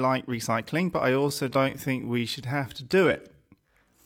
like recycling, but I also don't think we should have to do it.